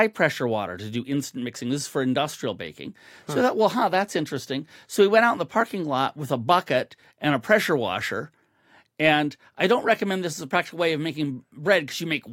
pressure water to do instant mixing. This is for industrial baking. Huh. So well, huh, that's interesting. So we went out in the parking lot with a bucket and a pressure washer. And I don't recommend this as a practical way of making bread because you make